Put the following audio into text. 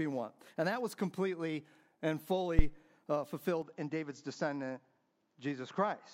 one. And that was completely and fully uh, fulfilled in David's descendant, Jesus Christ.